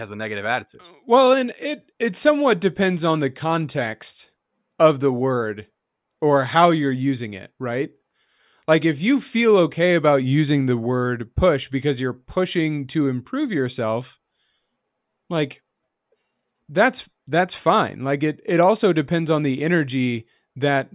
has a negative attitude. Uh, well, and it it somewhat depends on the context of the word or how you're using it, right? Like if you feel okay about using the word push because you're pushing to improve yourself, like that's that's fine. Like it it also depends on the energy that